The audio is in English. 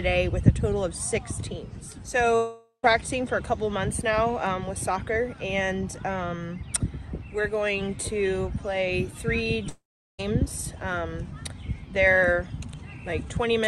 today with a total of six teams. So practicing for a couple months now um, with soccer and um, we're going to play three games. Um, they're like 20